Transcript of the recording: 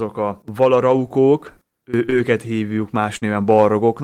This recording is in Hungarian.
azok a valaraukók, ő, őket hívjuk más néven balrogoknak,